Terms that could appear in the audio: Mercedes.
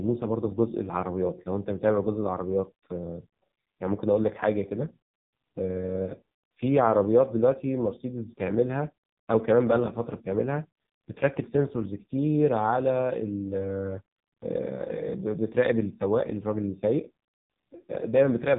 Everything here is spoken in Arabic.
ملموسة برضه في جزء العربيات لو انت متابع جزء العربيات آه، يعني ممكن اقول لك حاجة كده آه، في عربيات دلوقتي مرسيدس بتعملها او كمان بقى لها فتره بتعملها بتركب سنسورز كتير على ال آه، بتراقب السواق الراجل اللي سايق آه، دايما بتراقب